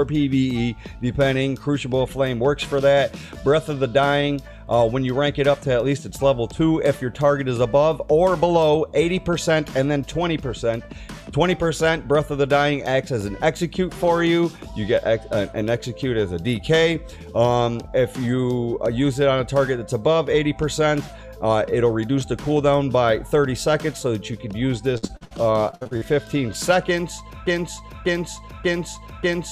PvE, depending. Crucible of Flame works for that. Breath of the Dying uh, when you rank it up to at least its level two if your target is above or below 80% and then 20%. 20% Breath of the Dying acts as an execute for you. You get ex- uh, an execute as a DK. Um, if you uh, use it on a target that's above 80%, uh, it'll reduce the cooldown by 30 seconds so that you could use this uh, every 15 seconds.